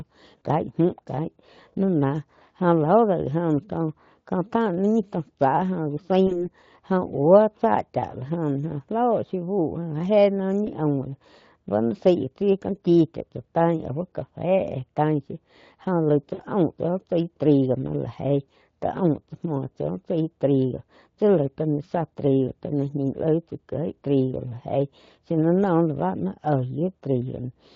caíh muh caih ní náh jóh lóh dó gi óh náh co-co tain náh ñih taum tsá jóh já zain náh jó búo tsá chá dó jo-jo lóh shiu bú jé náh úh ñi aum bá naig zái gi chiu kóh chí cha tain au café tain shiu jo laig tsá aun tsá úh chaig trigo go no lá jeíh tá aum tsá muoh tsá úh chaig ti tsi laig tá ni záh trigo ti nih ñi laih tsá kieg trigo lá jéig zí lá no naig oig gi trigo.